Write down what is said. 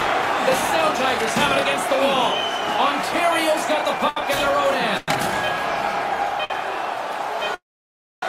the wall. Ontario's got the puck in their own end.